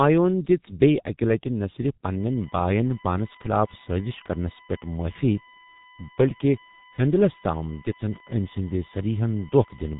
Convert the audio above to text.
ہمایون دژِ بییہ اکہِ لَٹہِ نَہ صرف پننٮ۪ن باین پانس خلاف سٲزش کرنس پیٹھ مٲفی بٔلکہِ ہندلس تام دِژن أمہِ سِنٛدِ صریحن دوكھہٕ دِنہٕ